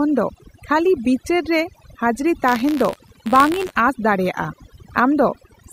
ᱠᱷᱚᱱ ᱫᱚ ᱠᱷᱟᱹᱞᱤ ᱵᱤᱪᱟᱹᱨ ᱨᱮ ᱦᱟᱹᱡᱨᱤ ᱛᱟᱸᱦᱮᱱ ᱫᱚ ᱵᱟᱝ ᱤᱧ ᱟᱸᱥ ᱫᱟᱲᱮᱭᱟᱜᱼᱟ, ᱟᱢ ᱫᱚ